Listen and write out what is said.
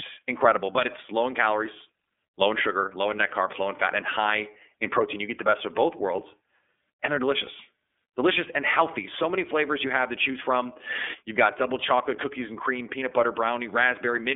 incredible, but it's low in calories, low in sugar, low in net carbs, low in fat, and high in protein. You get the best of both worlds, and they're delicious. Delicious and healthy. So many flavors you have to choose from. You've got double chocolate cookies and cream, peanut butter brownie, raspberry mint